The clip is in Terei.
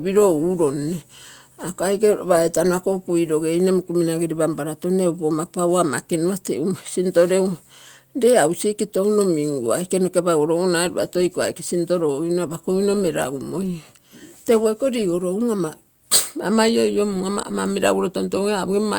tokopilo uronne. Ako aike lopa etano ako ukui logeine uukumina gere pampara tonne egu pogomma paua ama ekenua teumoi sinto legu lo ausik lopa toi iko aike sinto logogino apakogino melagumoin. Teguo iko ligolo um amaioiomua. Ama meraguro toutogogim apogim